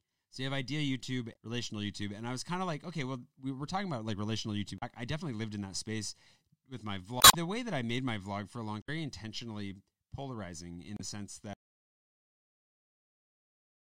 So you have idea YouTube relational YouTube. And I was kind of like, okay, well, we were talking about like relational YouTube back. I definitely lived in that space with my vlog, the way that I made my vlog for a long very intentionally polarizing in sense that